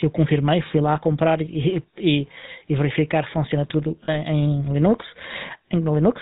Eu confirmei, fui lá comprar e, e, e verificar funciona tudo em, em Linux Linux.